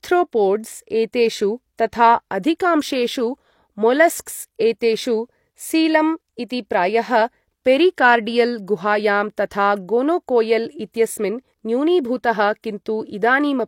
arthropods एतेषु तथा अधिकांशेषु मोलस्क्स् एतेषु सीलम् इति प्रायः पेरिकार्डियल् गुहायां तथा गोनोकोएल् इत्यस्मिन् न्यूनीभूतः किन्तु इदानीमपि